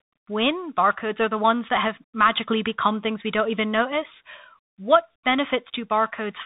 win. Barcodes are the ones that have magically become things we don't even notice. What benefits do barcodes